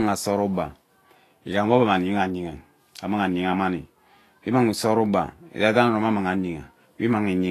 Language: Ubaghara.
amang asora ugba ighem we ebe amang uyiga ayiga we immang isora ugba edaidena ano mamang nyiga we mmang oyiha